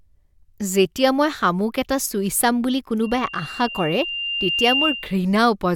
যেতিয়া মই শামুক এটা চুই চাম বুলি কোনোবাই আশা কৰে, তেতিয়া মোৰ ঘৃণা ওপজে।